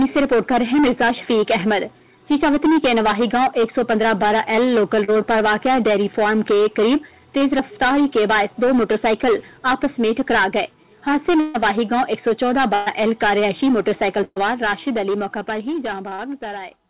से रिपोर्ट कर रहे मिर्जा शफीक अहमद चीचावतनी के नवाही गांव 115 12 एल लोकल रोड पर वाक़ डेयरी फार्म के करीब तेज रफ्तारी के बायस दो मोटरसाइकिल आपस में टकरा गए हादसे में नवाही गांव 114 12 एल का रिहायशी मोटरसाइकिल सवार राशिद अली मौका पर ही जहां भाग जराए